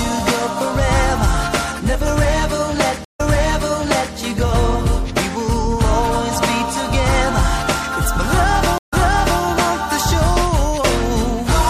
you girl forever, never ever let you go.